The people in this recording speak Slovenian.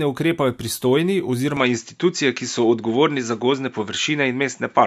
ne ukrepajo pristojni oziroma institucije, ki so odgovorni za gozdne površine in mestne